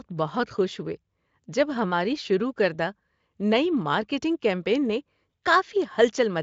بہت خوش ہوئے جب ہماری شروع کردہ نئی مارکیٹنگ کمپین نے کافی ہلچل